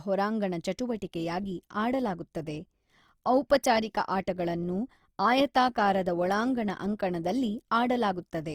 ಹೊರಾಂಗಣ ಚಟುವಟಿಕೆಯಾಗಿ ಆಡಲಾಗುತ್ತದೆ; ಔಪಚಾರಿಕ ಆಟಗಳನ್ನು ಆಯತಾಕಾರದ ಒಳಾಂಗಣ ಅಂಕಣದಲ್ಲಿ ಆಡಲಾಗುತ್ತದೆ.